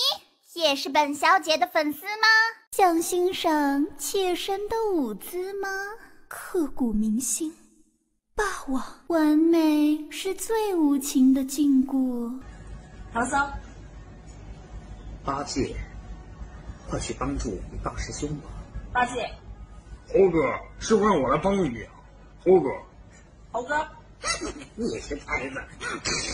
也是本小姐的粉丝吗？想欣赏妾身的舞姿吗？刻骨铭心，霸王，完美是最无情的禁锢。唐僧，八戒。快去帮助我们大师兄吧，八戒。猴哥，是不是让我来帮助你？猴哥。猴哥，你是拍子。